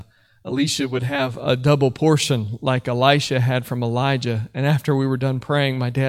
Alicia would have a double portion like Elisha had from Elijah. And after we were done praying, my dad